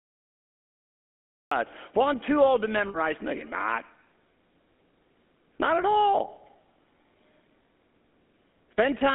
time God. Well, I'm too old to memorize. No, you're not. Not at all. Spend time